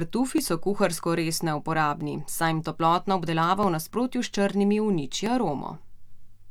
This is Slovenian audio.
tartufi so kuharsko res neuporabni, saj jim toplotna obdelava v nasprotju s črnimi uniči aromo.